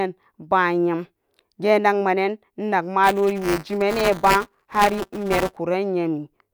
nan ba nyam genagmanen inagmaloriwe jimane ba hari imerikuran nyemi